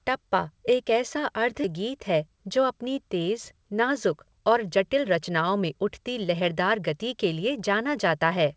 टप्पा एक ऐसा अर्ध गीत है जो अपनी तेज़, नाज़ुक और जटिल रचनाओं में उठती लहरदार गति के लिए जाना जाता है।